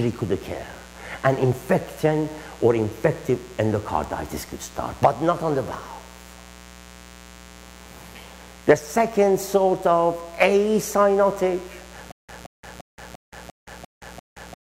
could occur. And infection or infective endocarditis could start, but not on the valve. The second sort of acyanotic called